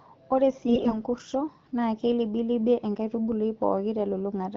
Ore sii enkurto naa keilibilibie enkaitubului pooki telulung'ata.